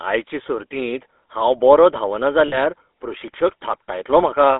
आयचे सर्तींत हांव बरो धांवना जाल्यार प्रशिक्षक थापटायतलो म्हाका.